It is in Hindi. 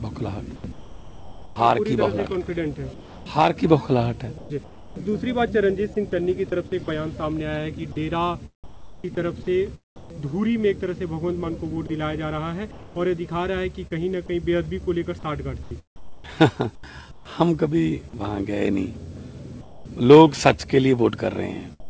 बौखलाहट हार की बौखलाहट कॉन्फिडेंट है हार की बौखलाहट है दूसरी बात चरणजीत सिंह चन्नी की तरफ से एक बयान सामने आया है कि डेरा की तरफ से धूरी में एक तरह से भगवंत मान को वोट दिलाया जा रहा है और ये दिखा रहा है कि कहीं ना कहीं बेअदबी को लेकर साठगांठ थी हम कभी वहां गए नहीं लोग सच के लिए वोट कर रहे हैं